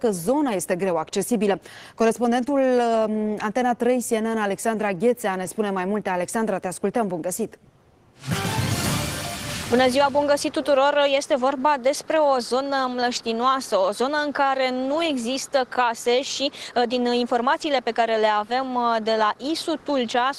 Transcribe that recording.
că zona este greu accesibilă. Corespondentul um, Antena 3 CNN, Alexandra Ghețea, ne spune mai multe. Alexandra, te ascultăm. Bun găsit! Bună ziua, bun găsit tuturor! Este vorba despre o zonă mlăștinoasă, o zonă în care nu există case și uh, din informațiile pe care le avem uh, de la ISU Tulcea